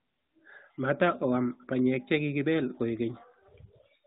Matahuam banyek chegikibeel koeg keny